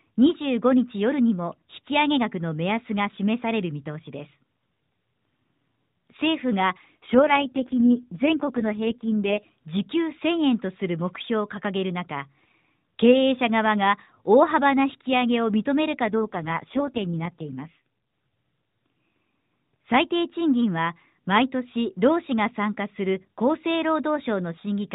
25日夜にも引き上げ額の目安が示される見通しです政府が将来的に全国の平均で時給1000円とする目標を掲げる中経営者側が大幅な引き上げを認めるかどうかが焦点になっています最低賃金は毎年労使が参加する厚生労働省の審議